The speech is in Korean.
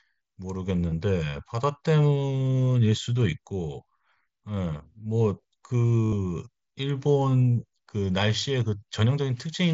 모르겠는데 바다 때문일 수도 있고, 예, 뭐그 일본 그 날씨의 그 전형적인 특징인